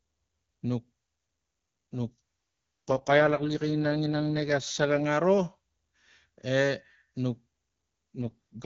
nuk nuk xoxoi alaxliax ginang ginang na- na sagang aro enuk nuk